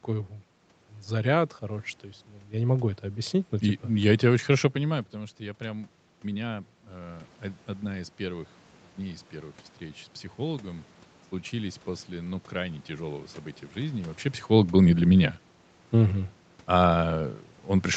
такой заряд хороший. То есть, ну, я не могу это объяснить, но типа... И, я тебя очень хорошо понимаю, потому что я прям... Меня э, одна из первых, одни из первых встреч с психологом случились после, ну, крайне тяжелого события в жизни. И вообще психолог был не для меня. Угу. А он пришел,